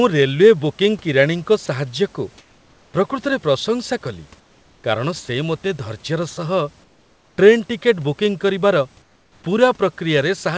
railway booking କିରାଣୀଙ୍କ ସାହାଯ୍ୟକୁ ପ୍ରକୃତରେ ପ୍ରଶଂସା କଲି କାରଣ ସେ ମୋତେ ଧୈର୍ଯ୍ୟର ସହ ଟ୍ରେନ୍ ଟିକେଟ୍ ବୁକିଂ କରିବାର ପୂରା ପ୍ରକ୍ରିୟାରେ